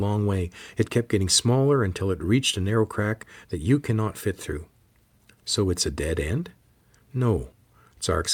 long way. It kept getting smaller until it reached a narrow crack that you cannot fit through. So it's a dead end? No, Zark